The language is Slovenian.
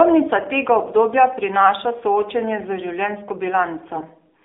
Prelomnica tega obdobja prinaša soočenje z življenjsko bilanco.